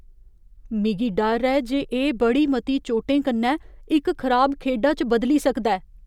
मिगी डर ऐ जे एह् बड़ी मती चोटें कन्नै इक खराब खेढा च बदली सकदा ऐ।